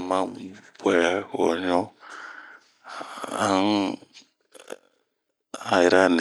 ma buɛhoɲu,a un hayia ni